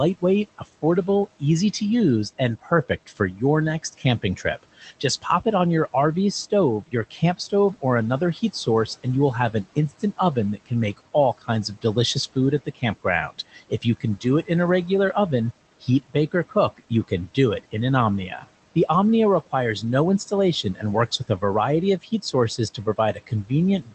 lightweight, affordable, easy to use, and perfect for your next camping trip. Just pop it on your RV stove, your camp stove, or another heat source, and you will have an instant oven that can make all kinds of delicious food at the campground. If you can do it in a regular oven, heat, bake, or cook, you can do it in an Omnia. The Omnia requires no installation and works with a variety of heat sources to provide a convenient,